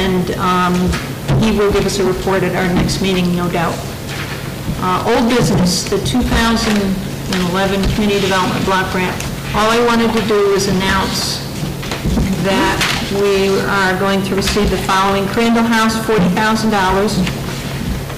um, he will give us a report at our next meeting, no doubt. Uh, Old business, the 2011 Community Development Block Grant. All I wanted to do was announce that we are going to receive the following. Crandall House, $40,000.